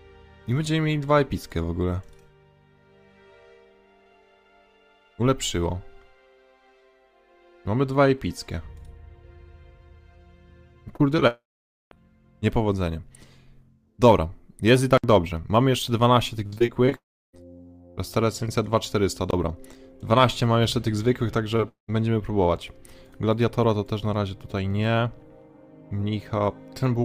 I będziemy mieli dwa epickie w ogóle. Ulepszyło. Mamy dwa epickie. Kurde, Niepowodzeniem. Dobra, jest i tak dobrze. Mamy jeszcze 12 tych zwykłych. Restauracja 2400, dobra. 12 mam jeszcze tych zwykłych, także będziemy próbować. Gladiatora to też na razie tutaj nie. Mnicha. Ten